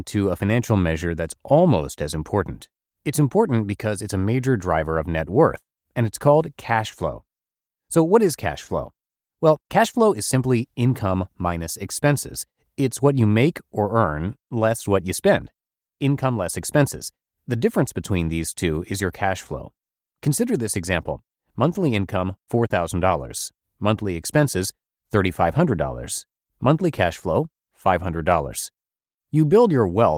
to a financial measure that's almost as important. It's important because it's a major driver of net worth and it's called cash flow. So, what is cash flow? Well, cash flow is simply income minus expenses. It's what you make or earn less what you spend. Income less expenses. The difference between these two is your cash flow. Consider this example monthly income $4,000, monthly expenses $3,500, monthly cash flow $500. You build your wealth